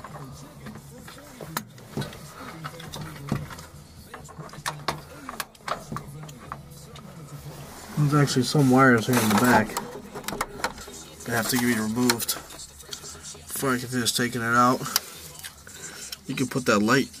There's actually some wires here in the back. that have to be removed before I can finish taking it out, you can put that light,